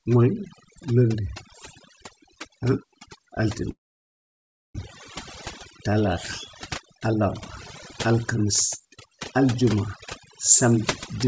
Mooy lundi altine, talaata, àllarba, alkames, aljuma, samedi,